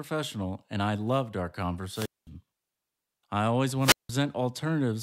professional, and I loved our conversation. I always want present alternatives